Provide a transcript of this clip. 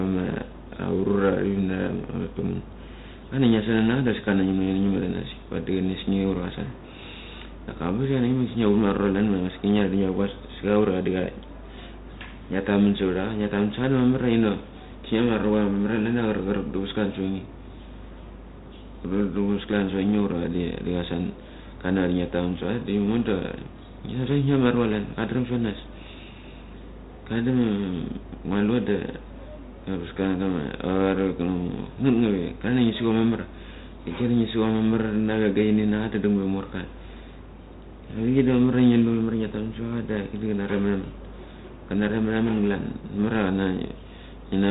gis ni a chama acharotini ia tina thak tamun. klania ngi as ana na cha dasik kana ngiem naniange vadi chas nge ura chasana. Daka angabes da chana ngim ia chalan ia arura clan masik ia clan masik ia calania ngia tugas sa cha ura da cha ngia tam man savtha cha, ngia tam man savtha cha mamaria ina gis ni a ma rucha mamar ia charak. charak da uves klan suvange. Charak, charak da uves klan suva nge ura vadi chasana. Kana vadi ngi atamman sa va cha, da ngo da ngia taman savtha cha da gis nia arucha chalan kan dram sava nas ka da ngua lucha da ambe klanavo rovek klan ma ngeth nga ve. Kana ngi su cha ma mar. dak nge da ngi sucha mamar klan a gaini na cha da dung bek amorka ainge da mamar a ngi lu da ngia tammun savacha da ka da cha nari amatha mun. Kanariam ma tha munglan. Mamar a cha na